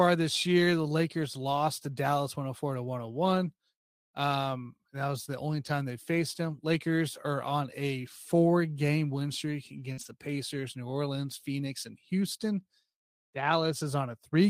far this year, the Lakers lost to Dallas 104 to 101. Um, that was the only time they faced him. Lakers are on a four game win streak against the Pacers, New Orleans, Phoenix, and Houston. Dallas is on a three